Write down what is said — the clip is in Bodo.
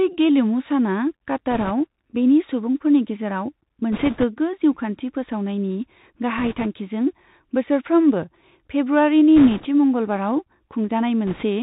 गेलेमु साना काताराव बेनि सुबुंफोरनि गेजेराव मोनसे गोग्गो जिउखान्थि फोसावनायनि गाहाय थांखिजों बोसोरफ्रोमबो फेब्रुवारिनि नैथि मंगलबाराव खुंजानाय मोनसे